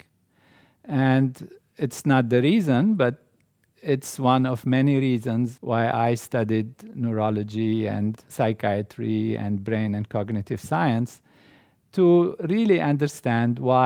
And it's not the reason, but it's one of many reasons why I studied neurology and psychiatry and brain and cognitive science to really understand